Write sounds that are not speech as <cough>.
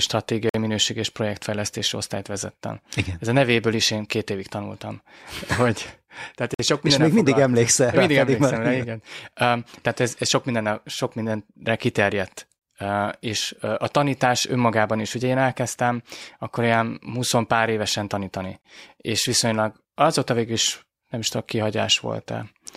Stratégiai Minőség és Projektfejlesztési Osztályt vezettem. Igen. Ez a nevéből is én két évig tanultam, <laughs> hogy... Tehát sok minden és még mindig emlékszel Mindig emlékszem rá, igen. tehát ez, ez sok, minden, sok mindenre kiterjedt és a tanítás önmagában is, ugye én elkezdtem, akkor ilyen 20 pár évesen tanítani, és viszonylag azóta végül is nem is tudom, kihagyás volt-e,